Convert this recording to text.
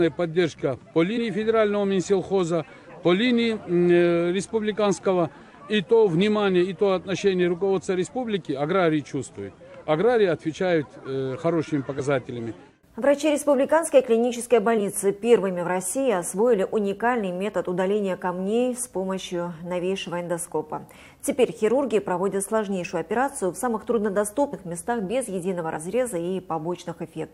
поддержка по линии федерального Минсельхоза, по линии э, республиканского. И то внимание, и то отношение руководства республики аграрии чувствуют. Аграрии отвечают э, хорошими показателями. Врачи Республиканской клинической больницы первыми в России освоили уникальный метод удаления камней с помощью новейшего эндоскопа. Теперь хирурги проводят сложнейшую операцию в самых труднодоступных местах без единого разреза и побочных эффектов.